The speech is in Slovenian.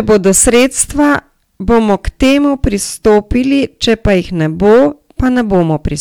bodo sredstva, bomo k temu pristopili, če pa jih ne bo, pa ne bomo